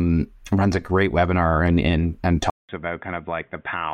runs a great webinar and, and and talks about kind of like the POW